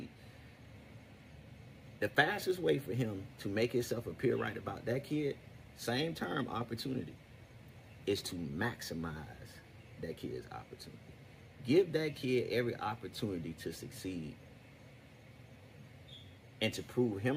the fastest way for him to make himself appear right about that kid, same term, opportunity, is to maximize that kid's opportunity. Give that kid every opportunity to succeed and to prove him